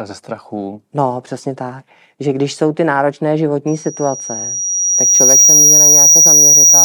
ze strachu. No, přesně tak. Že když jsou ty náročné životní situace, tak člověk se může na ně jako zaměřit